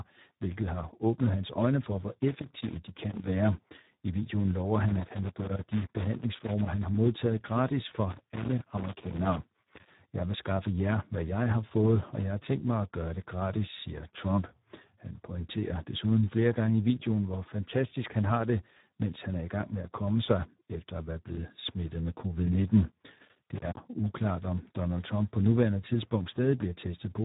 hvilket har åbnet hans øjne for, hvor effektive de kan være. I videoen lover han, at han vil gøre de behandlingsformer, han har modtaget gratis for alle amerikanere. Jeg vil skaffe jer, hvad jeg har fået, og jeg har tænkt mig at gøre det gratis, siger Trump. Han pointerer desuden flere gange i videoen, hvor fantastisk han har det, mens han er i gang med at komme sig efter at være blevet smittet med covid-19. Det er uklart, om Donald Trump på nuværende tidspunkt stadig bliver testet